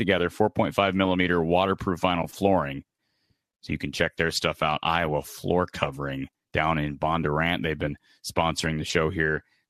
Together 4.5 millimeter waterproof vinyl flooring. So you can check their stuff out. Iowa Floor Covering down in Bondurant. They've been sponsoring the show here